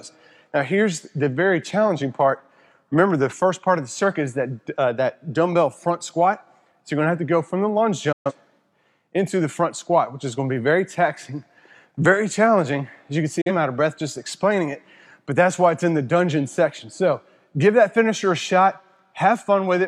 Now here's the very challenging part. Remember the first part of the circuit is that, uh, that dumbbell front squat. So you're gonna have to go from the lunge jumps into the front squat, which is gonna be very taxing, very challenging. As you can see, I'm out of breath just explaining it, but that's why it's in the dungeon section. So give that finisher a shot, have fun with